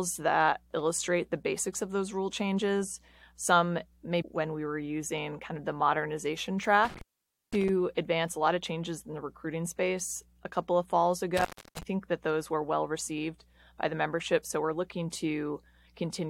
that illustrate the basics of those rule changes some may when we were using kind of the modernization track to advance a lot of changes in the recruiting space a couple of falls ago. think that those were well received by the membership. So we're looking to continue